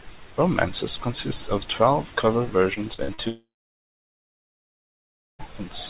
"Romances" consists of twelve cover versions and two and